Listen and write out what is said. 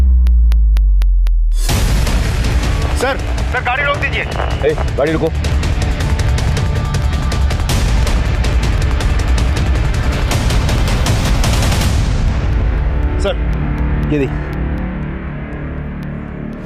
sir sir गाड़ी रोक दीजिए गाड़ी रुको सर ये देखिए